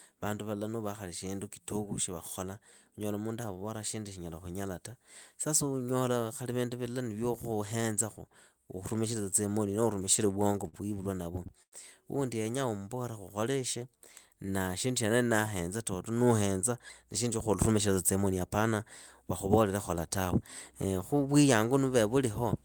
vandu vala nuuvaha khali shindu kitoko shya khola. unyola mundu akhuvolaa shinduishi nyala khola ta. Sasa unyola khali vindu vila ni vya khuhenzakhu, urumikhile tsa tsimoni noho urumikhile vwongo vwa wiivulwa navwo. Wundi yenyaa umbore khukholeishi. na shindu shienesho nuuhenza ni shindu shya khurumikhilatsa tsimoni apana vakhuvole khola tawe. khu vuyangu ni vuliho